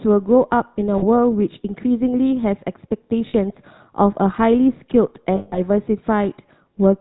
will grow up in a world which increasingly has expectations of a highly skilled and diversified